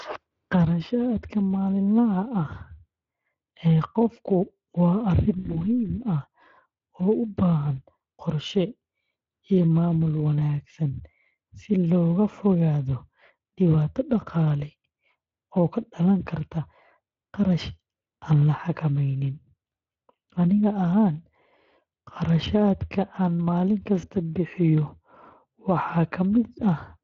Kharashaadka maalinlaha ah ee qofku waa arrin muhiim ah oo u baahan qorshe iyo maamul wanaagsan si looga fogaado dhibaato dhaqaale oo ka dhalan karta kharash aan la xakameynin. Aniga ahaan, kharashaadka aan maalin kasta bixiyo waxaa ka mid ah